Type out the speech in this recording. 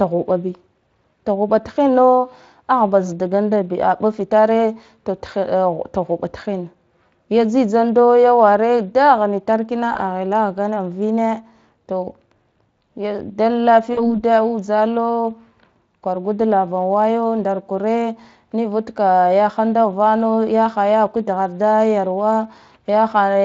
tuhuɓa bi, tuhuɓa thinno ahba zdavanda bi an ɓafitare atha a tubuɓa thinna ya tsitsando ya wane da hanitare kino aina danah vine da lafiya ude utsalo kwargud lava wayo ndar kure nivud ka yahanda vano yahaya da dhada da yarwa yahaya